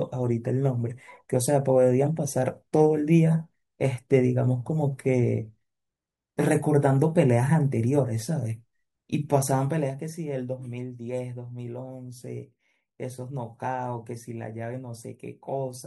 ahorita el nombre, que o sea, podían pasar todo el día, este, digamos como que recordando peleas anteriores, ¿sabes? Y pasaban peleas que si el 2010, 2011, esos knockouts, que si la llave no sé qué cosa,